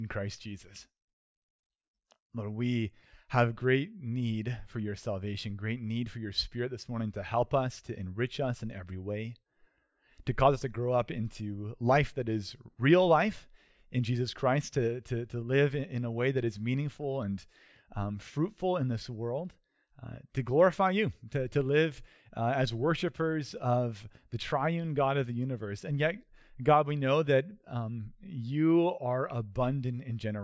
Christ Jesus. Lord, we have great need for your salvation, great need for your spirit this morning to help us, to enrich us in every way, to cause us to grow up into life that is real life in Jesus Christ, to, to, to live in a way that is meaningful and um, fruitful in this world. Uh, to glorify you, to, to live uh, as worshipers of the triune God of the universe. And yet, God, we know that um, you are abundant in